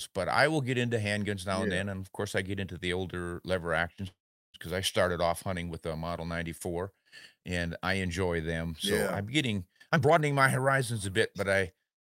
but I will get into handguns now yeah. and then. And of course, I get into the older lever actions because I started off hunting with a Model 94 and I enjoy them. So yeah. I'm getting, I'm broadening my horizons a bit, but I,